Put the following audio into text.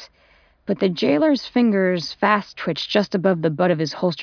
but the jailer's fingers fast twitch just above the butt of his holstered